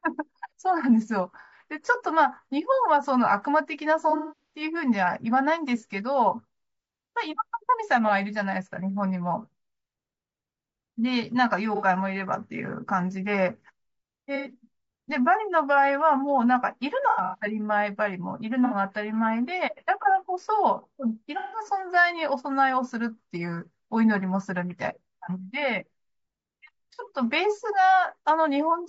そうなんですよ。で、ちょっとまあ、日本はその悪魔的な存在っていうふうには言わないんですけど、まあ、いろんな神様がいるじゃないですか、日本にも。で、なんか妖怪もいればっていう感じで、で、で、バリの場合はもうなんかいるのが当たり前、バリもいるのが当たり前で、だからこそ、いろ存在にお供えをするっていう、お祈りもするみたいな感じで、ょっとベースがあの日本